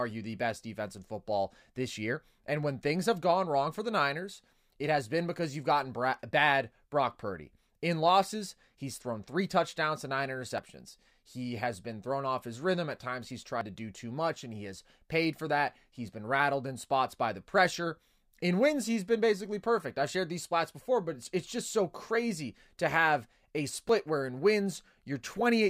argue the best defense in football this year. And when things have gone wrong for the Niners, it has been because you've gotten bra- bad Brock Purdy. In losses, he's thrown three touchdowns to nine interceptions. He has been thrown off his rhythm. At times, he's tried to do too much, and he has paid for that. He's been rattled in spots by the pressure. In wins, he's been basically perfect. I've shared these splats before, but it's, it's just so crazy to have a split where in wins, you're 28